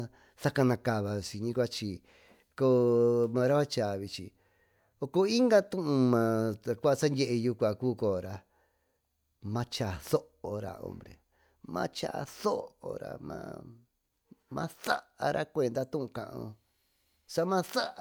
saa canacabayo siyñi cuachy coyo maara cuaa chaa bichi soco inga too tacua saan dyeyuu cuaa cubira maa chaa soora maa saara cuendo tou kaún sama saara